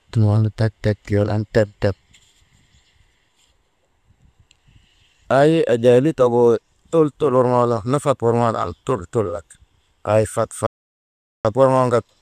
tuŋoonu tek tek tuyoonu an tep tep, ay enjee lutogu tul worŋoonu nafat worŋoo nu an tol ay fat fat worŋoonu ka